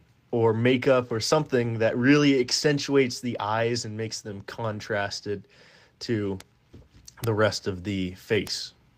or makeup or something that really accentuates the eyes and makes them contrasted to the rest of the face.